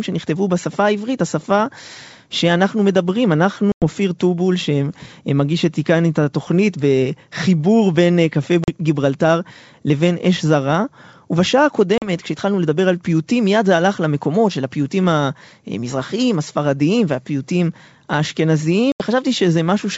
שנכתבו בשפה העברית, השפה שאנחנו מדברים. אנחנו, אופיר טובול, שמגיש את כאן את התוכנית בחיבור בין אה, קפה גיברלטר לבין אש זרה. ובשעה הקודמת, כשהתחלנו לדבר על פיוטים, מיד זה הלך למקומות של הפיוטים המזרחיים, הספרדיים והפיוטים האשכנזיים, וחשבתי שזה משהו